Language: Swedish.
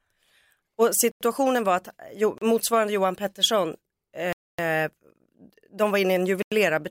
Och situationen var att eh, jo, motsvarande Johan Pettersson, eh, de var inne i en juvelerarbutik